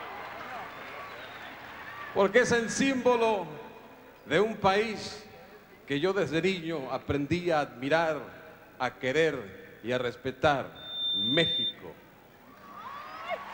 Porque es el símbolo de un país que yo desde niño aprendí a admirar, a querer y a respetar. México.